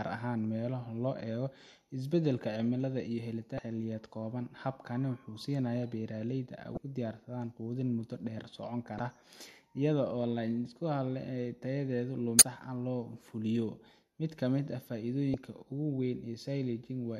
ahaan melaho lo eega isbadalka cimiladha iyo helitanka xiliyed kooban habkana wuxu siinaya beeraleyda kudiyaar sadhan qudhin muda deer socon Karta. Iyadho lisku tayadhedho lumin sax lofuliyo. Mid kamid faidhonyinka ugu wayn silaging wa